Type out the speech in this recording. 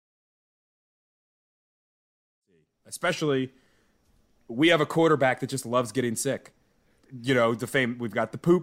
it was really, really encouraging to see, especially we have a quarterback that just loves getting sick. You know, the fame, we've got the poop